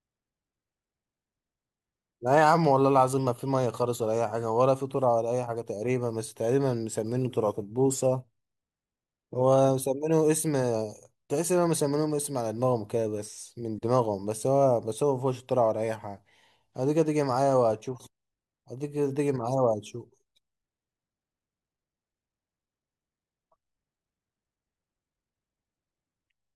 لا يا عم والله العظيم ما في ميه خالص ولا اي حاجه ولا في ترعه ولا اي حاجه تقريبا بس تقريبا مسمينه ترعه البوصه هو مسمينه اسم تحس انهم مسمينهم اسم على دماغهم كده بس من دماغهم بس هو بس هو مفيهوش اختراع ولا اي حاجة هديك هتيجي معايا وهتشوف هديك هتيجي معايا وهتشوف